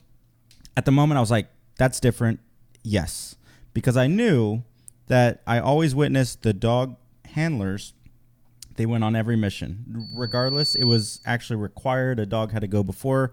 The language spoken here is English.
at the moment, I was like, "That's different." Yes, because I knew that I always witnessed the dog handlers, they went on every mission. Regardless, it was actually required. A dog had to go before